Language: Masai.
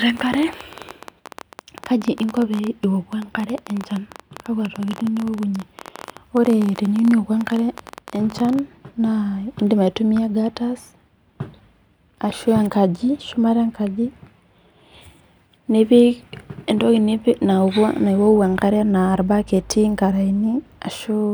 enkare kaji inko pee ioku enkare enchan. Kakua tokitin iwokunye. Ore teniyou niwoku enkare enchan naa idim aitumia gutters ashu enkaji shumata enkaji nipik entoki nauku enkare enaa irbaketi inkaraeni ashu